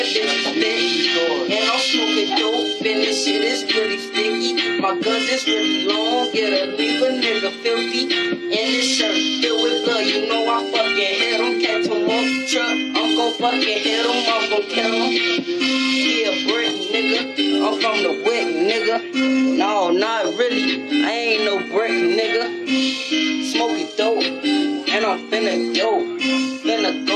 bitch is big. And I'm smoking dope, and this shit is really sticky. My guns is really long, get a leave a nigga filthy. and this shirt, filled with blood, you know I fucking hit him. Catch him off the truck, I'm gon' fucking hit him, I'm gon' kill him. Yeah, Brit, nigga, I'm from the wet, nigga. No, not really. finna go, finna